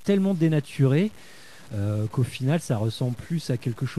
tellement dénaturées euh, qu'au final, ça ressemble plus à quelque chose